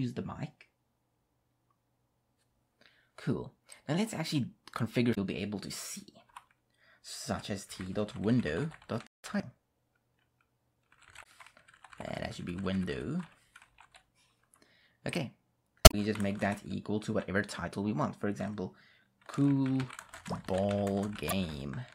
the mic? Cool. Now let's actually configure we'll be able to see such as t.window.time. And that should be window. Okay, we just make that equal to whatever title we want. For example, cool ball game.